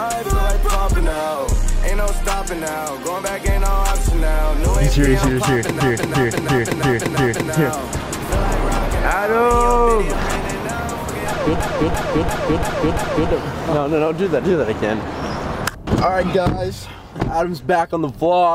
like popping out. Ain't no stopping now. Going back ain't no option now. New here, here, He's here. Adam! No, no, no! do that. Do that again. Alright, guys. Adam's back on the vlog.